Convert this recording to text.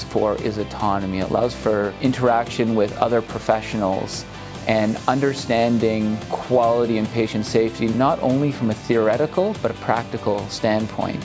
for is autonomy. It allows for interaction with other professionals and understanding quality and patient safety, not only from a theoretical but a practical standpoint.